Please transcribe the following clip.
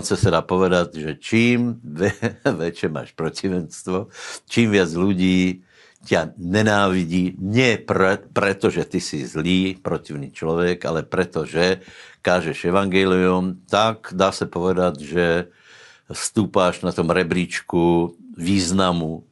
se dá povedat, že čím větší máš protivenstvo, čím víc lidí ťa nenávidí nie pre, preto, že ty si zlý, protivný človek, ale preto, že kážeš evangelium, tak dá se povedať, že stoupáš na tom rebríčku významu